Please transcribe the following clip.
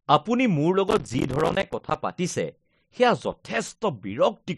আপুনি মোৰ লগত যি ধৰণে কথা পাতিছে সেয়া যথেষ্ট বিৰক্তিকৰ।